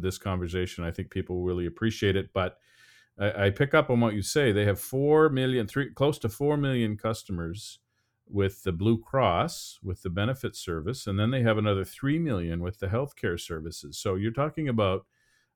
this conversation. I think people really appreciate it. But I, I, pick up on what you say. They have four million, three close to four million customers with the Blue Cross with the benefit service, and then they have another three million with the healthcare services. So you're talking about